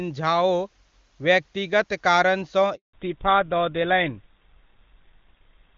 Enzhao व्यक्तिगत कारणसँ इस्तीफा दऽ देलनि ।